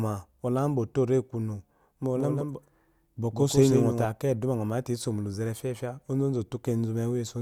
bwɔle bɔ toe kunu bwɔkwɔ osoyemi wote akeyii ngo galate edume so muluze lefya fiya ozozu ofukezu mewiyesu